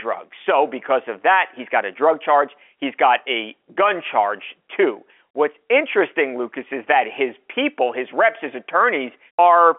drug. So, because of that, he's got a drug charge, he's got a gun charge too. What's interesting, Lucas, is that his people, his reps, his attorneys, are